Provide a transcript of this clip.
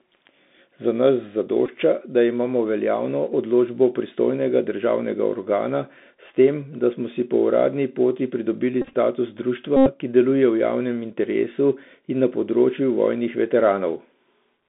Za nas zadošča, da imamo veljavno odločbo pristojnega državnega organa s tem, da smo si po uradni poti pridobili status društva, ki deluje v javnem interesu na področju vojnih veteranov.